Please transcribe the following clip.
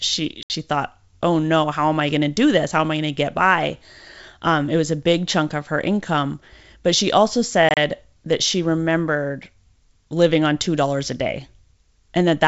she she thought oh no how am i going to do this how am i going to get by um, it was a big chunk of her income but she also said that she remembered living on $2 a day and that